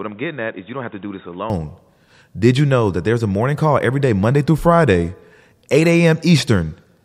I'm getting at is you don't have to do this alone. Did you know that there's a morning call every day, Monday through Friday, 8 a.m. Eastern?